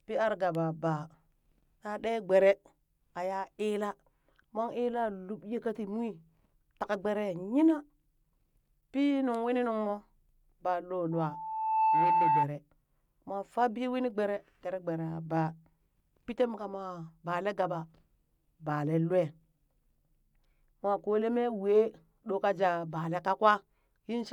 pii ar gaɓa baa ta ɗe gbere aya ila mon ila lob ye kati mui, taka gbere nyina pi nung wini nung mo baa lo lua willi gbere, mon faa bi wini gbere tere gbere a baa, pi tem ka mwa bale gaɓa balen lue mwa ba, mwa kole mee wee ɗo ka jaa a bale kakwa yin